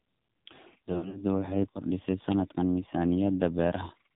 Dawladdu waxay kordhisay sanadkan miisaaniyada beeraha.